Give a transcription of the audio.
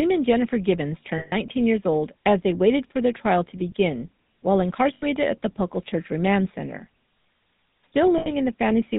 and Jennifer Gibbons turned 19 years old as they waited for their trial to begin while incarcerated at the Pucklechurch Remand Center. Still living in the fantasy